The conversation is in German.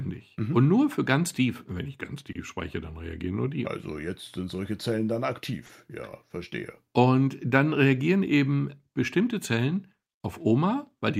Mhm. Und nur für ganz tief, wenn ich ganz tief spreche, dann reagieren nur die. Also jetzt sind solche Zellen dann aktiv. Ja, verstehe. Und dann reagieren eben bestimmte Zellen auf Oma, weil die